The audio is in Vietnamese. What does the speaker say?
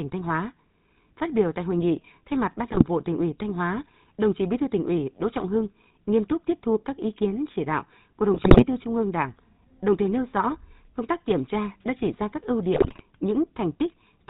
tỉnh Thanh Hóa. Phát biểu tại hội nghị, thay mặt Ban Thường vụ tỉnh ủy Thanh Hóa, đồng chí Bí thư tỉnh ủy Đỗ Trọng Hưng nghiêm túc tiếp thu các ý kiến chỉ đạo của đồng chí Bí thư Trung ương Đảng, đồng thời nêu rõ công tác kiểm tra đã chỉ ra các ưu điểm, những thành tích,